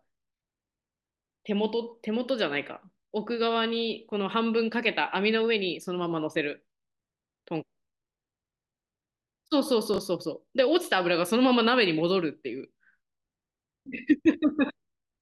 手元、手元じゃないか。奥側にこの半分かけた網の上にそのまま乗せる。とんそうそうそうそうそう。で、落ちた油がそのまま鍋に戻るっていう。